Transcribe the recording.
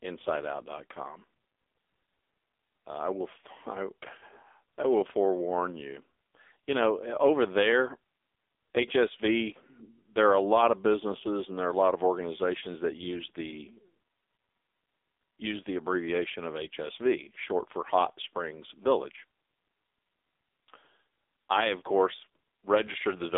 Uh, I will I, I will forewarn you. You know, over there, HSV, there are a lot of businesses and there are a lot of organizations that use the use the abbreviation of HSV, short for Hot Springs Village. I, of course, registered the